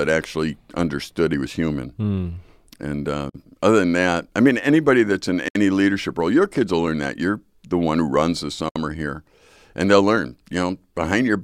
that actually understood he was human. Mm. And uh, other than that, I mean, anybody that's in any leadership role, your kids will learn that. You're the one who runs the summer here, and they'll learn. You know, behind your